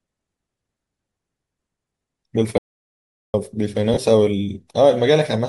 بالفاينانس أو بالفاينانس او ال... اه مجالك عامة